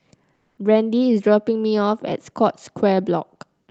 Brandie is dropping me off at Scotts Square Block